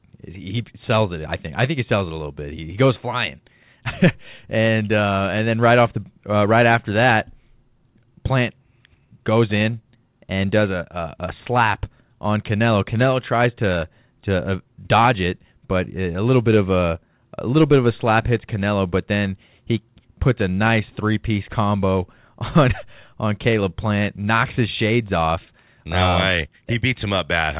he sells it. I think I think he sells it a little bit. He, he goes flying, and uh, and then right off the uh, right after that, Plant goes in and does a, a, a slap on Canelo. Canelo tries to to uh, dodge it, but a little bit of a a little bit of a slap hits Canelo, but then he puts a nice three piece combo on on Caleb Plant, knocks his shades off, no um, way. He beats him up bad,